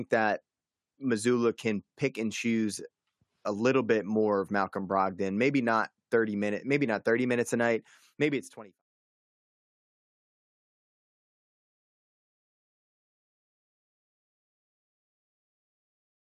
that Mazzulla can pick and choose a little bit more of Malcolm Brogdon. Maybe not 30 minutes, maybe not 30 minutes a night. Maybe it's 25 minutes a night, finding two extra minutes mm-hmm. for Brogdon to be on the court. He plays well with Tatum for sure. He's definitely